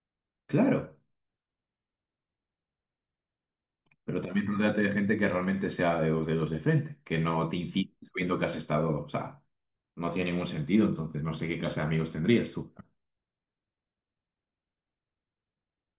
Claro, pero también rodeate de gente que realmente sea de dos dedos de frente, que no te incite sabiendo que has estado... O sea, no tiene ningún sentido, entonces no sé qué clase de amigos tendrías tú.